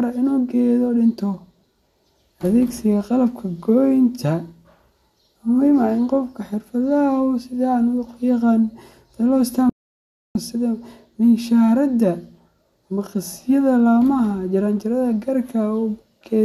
kara inuu geedo dhinto. Adeegsiga Qalabka Goynta:Waxaa muhiim ah in qofka xirfadlaha ah uu si fiican u yaqaan sida loo isticmaalo sida miinshaarada maqasyada laamaha, jaranjarada gaarka u ah